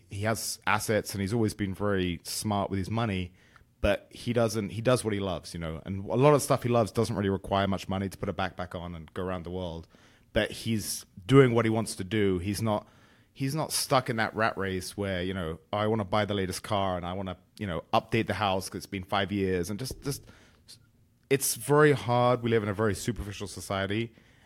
He has assets and he's always been very smart with his money, but he doesn't. He does what he loves, you know. And a lot of stuff he loves doesn't really require much money to put a backpack on and go around the world. But he's doing what he wants to do. He's not. He's not stuck in that rat race where you know I want to buy the latest car and I want to you know update the house because it's been five years and just just it's very hard. We live in a very superficial society,